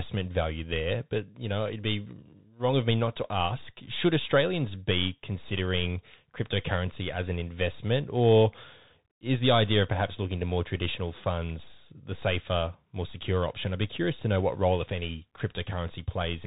investment value there. But you know, it'd be wrong of me not to ask: Should Australians be considering cryptocurrency as an investment, or is the idea of perhaps looking to more traditional funds the safer, more secure option? I'd be curious to know what role, if any, cryptocurrency plays